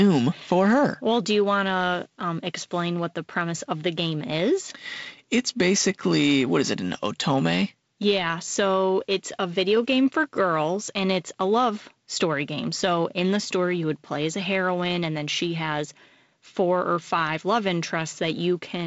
doom for her. Well, do you want to um, explain what the premise of the game is? It's basically, what is it, an otome? Yeah, so it's a video game for girls and it's a love story game. So in the story, you would play as a heroine, and then she has four or five love interests that you can